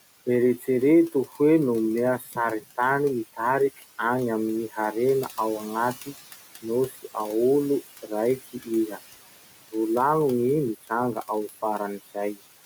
Eritsereto hoe nomea saritany mitariky any amy ny harena ao anaty nosy aolo raiky iha. Volagno gny mitranga ao afaran'izay.